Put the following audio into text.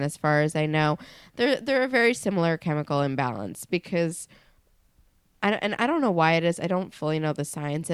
as far as I know. They're they're a very similar chemical imbalance because, I and I don't know why it is. I don't fully know the science